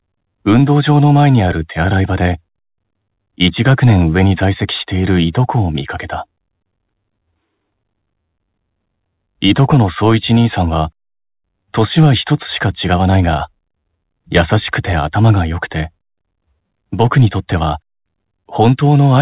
運動場の前にある手洗い場で、一学年上に在籍しているいとこを見かけた。いとこの総一兄さんは、年は一つしか違わないが、優しくて頭が良くて、僕にとっては本当の